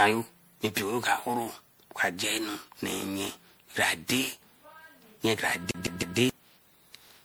ru ba mpio yo ka oro wa ja enu neer yen kra dey,